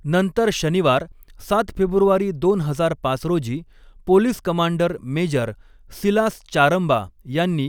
नंतर शनिवार, सात फेब्रुवारी दोन हजार पाच रोजी, police commander major Silas Charamba यांनी